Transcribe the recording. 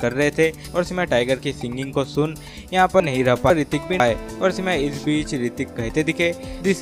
कर रहे थे और सिमा टाइगर की सिंगिंग को सुन यहाँ पर ऋतिक भी नहीं रह पाए और सिमा इस बीच ऋतिक कहते दिखे दिस